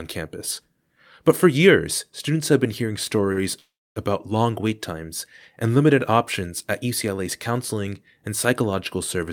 on campus. But for years, students have been hearing stories about long wait times and limited options at UCLA's Counseling and Psychological Services